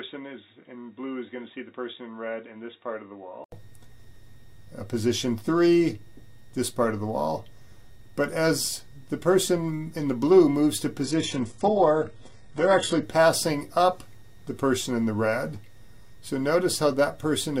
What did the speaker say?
person is in blue is going to see the person in red in this part of the wall. Uh, position three, this part of the wall. But as the person in the blue moves to position four, they're actually passing up the person in the red. So notice how that person